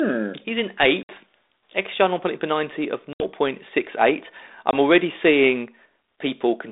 Mm. He's in eighth. XGR non penalty per 90 of 0.68. I'm already seeing people